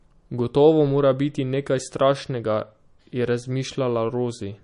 Gotovo mora biti nekaj strašnega, je razmišljala Rozi.